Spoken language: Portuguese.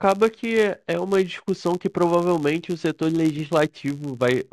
acaba que é é uma discussão que provavelmente o setor legislativo vai,